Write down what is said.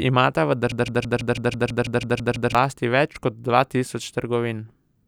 imata v lasti več kot dva tisoč trgovin.